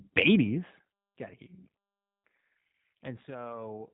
babies. Get he. And so